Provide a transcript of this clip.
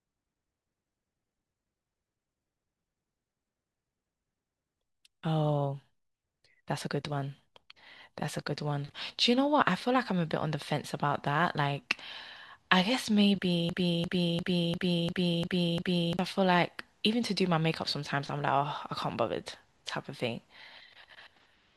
Oh, that's a good one. That's a good one. Do you know what? I feel like I'm a bit on the fence about that. Like, I guess maybe, I feel like even to do my makeup, sometimes I'm like, oh, I can't bother, type of thing.